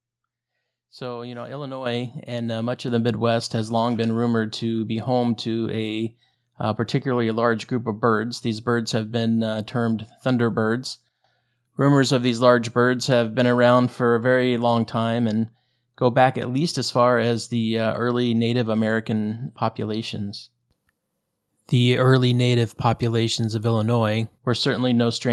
So, you know, Illinois and uh, much of the Midwest has long been rumored to be home to a uh, particularly large group of birds. These birds have been uh, termed thunderbirds. Rumors of these large birds have been around for a very long time and go back at least as far as the uh, early Native American populations. The early native populations of Illinois were certainly no